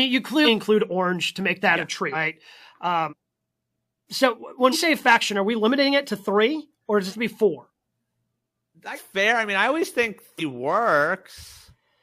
mean, you clearly include Orange to make that yeah. a trio, right? Um, so when say faction, are we limiting it to three or does to be four? I fair. I mean, I always think works.